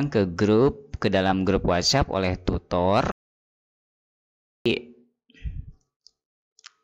ke grup ke dalam grup WhatsApp oleh tutor